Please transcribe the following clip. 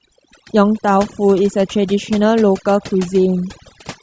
Yong Tau Foo is a traditional local cuisine